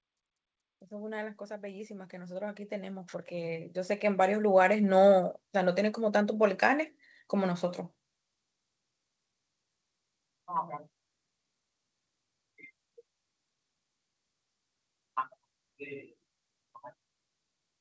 Eso es una de las cosas bellísimas que nosotros aquí tenemos, porque yo sé que en varios lugares no, o sea, no tienen como tantos volcanes como nosotros.